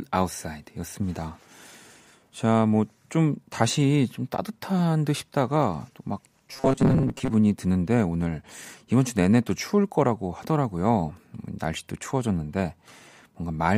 콜아웃사이드였습니다 자, 뭐 좀 다시 좀 따뜻한 듯 싶다가 또 막 추워지는 기분이 드는데 오늘 이번 주 내내 또 추울 거라고 하더라고요. 뭐 날씨도 추워졌는데 뭔가